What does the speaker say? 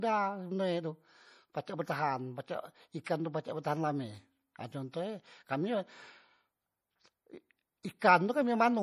mudah carenye tu pacak bertahan, pacak ikan tu pacak bertahan lame nah contoh e kami e ikan tu dem